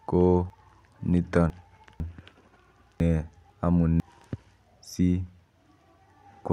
ko niton amunee si